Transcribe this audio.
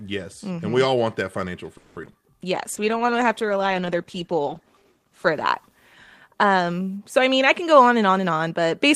Yes. Mm-hmm. And we mm-hmm. all want that financial freedom. Yes. We don't want to have to rely on other people for that. Um, so, I mean, I can go on and on and on, but